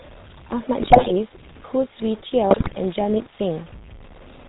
Ahmad Jais Khoo Swee Chiow and Jamit Singh